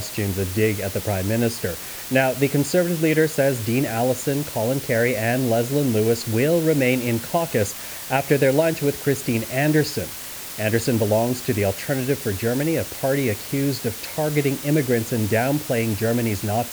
costumes a dig at the prime minister. Now, the conservative leader says Dean Allison, Colin Carrie, and Leslyn Lewis will remain in caucus after their lunch with Christine Anderson. Anderson belongs to the Alternative for Germany, a party accused of targeting immigrants and downplaying Germany's Nazi